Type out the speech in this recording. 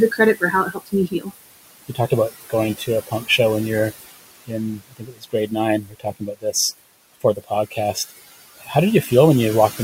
it credit for how it helped me heal. You talked about going to a punk show when you're in, I think it was grade nine. We are talking about this before the podcast. How did you feel when you walked in